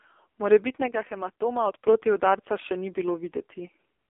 Morebitnega hematoma od protiudarca še ni bilo videti.